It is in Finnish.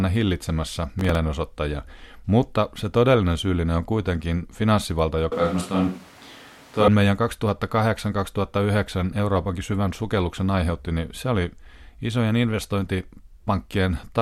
aina hillitsemässä mielenosoittajia. Mutta se todellinen syyllinen on kuitenkin finanssivalta, joka esimerkiksi on tuon meidän 2008-2009 Euroopankin syvän sukelluksen aiheutti, niin se oli isojen investointipankkien